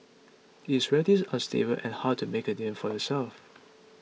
it's relatively unstable and hard to make a name for yourself